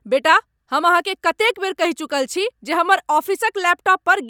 बेटा, हम अहाँकेँ कतेक बेर कहि चुकल छी जे हमर ऑफिसक लैपटॉप पर